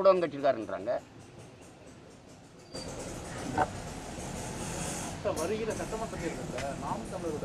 குடவன் கட்டியிருக்காருன்றாங்க வருகிற சட்டமன்ற தேர்தலில் நாம் தமிழரோட